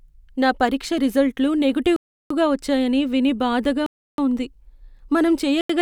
నా పరీక్ష రిజల్ట్లు నెగటివ్గా వచ్చాయని విని బాధగా ఉంది.మనం